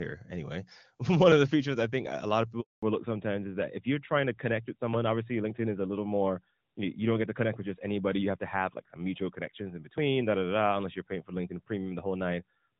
here anyway, one of the features I think a lot of people overlook sometimes is that if you're trying to connect with someone, obviously LinkedIn is a little more. You, you don't get to connect with just anybody. You have to have like some mutual connections in between, da da da. Unless you're paying for LinkedIn Premium, the whole nine.